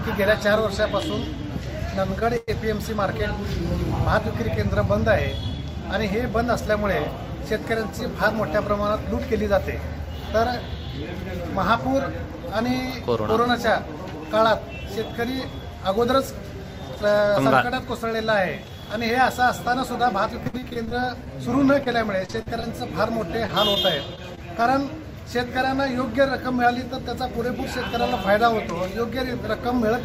की गेल्या चार वर्षापासून Nandgad A P M C market भात विक्री केंद्र बंद आहे आणि हे बंद असल्यामुळे शेतकऱ्यांची फार मोठ्या प्रमाणात लूट केली जाते तर महापूर आणि कोरोनाच्या काळात शेतकरी अगोदरच संकटात कोसळलेला आहे आणि हे असं असताना सुद्धा भात विक्री केंद्र सुरू न केल्यामुळे शेतकऱ्यांचं फार मोठे हाल होत आहेत कारण शेतकऱ्यांना योग्य रक्कम मिळाली तर त्याचा पुरेपूर शेतकऱ्यांना फायदा होतो योग्य रक्कम मिळत